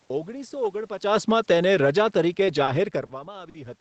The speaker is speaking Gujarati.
ઓગણીસસો ઓગણપચાસમાં તેને રજા તરીકે જાહેર કરવામાં આવી